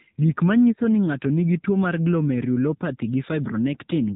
Gik manyiso ni ng'ato nigi tuwo mar Glomerulopathy gi fibronectin